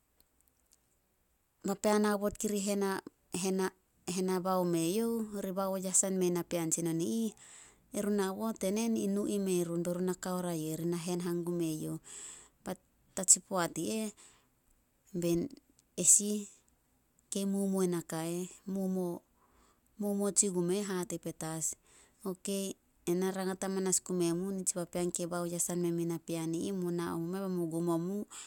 Papean aobot kiri hena- hena- henabao me youh, ri baoyesan me napean tsinon i ih, erun aobot enen, i nu ime run be run na ka oria yu eh, ri na hen hangum me youh. Tatsi poat i eh, esih kei momuo momuo- momuo tsi gum e eh hate petas, Ena rangat hamanas gume mu nitsi papean ke baoyesan memu napean i ih, mu nao mumeh be mu gum o mu